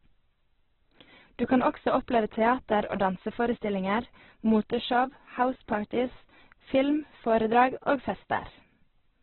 Du kan også oppleve teater- og danseforestillinger, moteshow, house-parties, film, foredrag og fester!